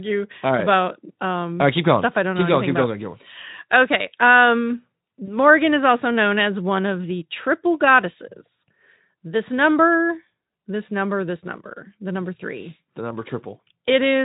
argue All right. about um All right, keep going. stuff I don't keep know. Going, keep about. going, keep going, Okay. Um Morgan is also known as one of the triple goddesses. This number, this number, this number, the number three. The number triple. It is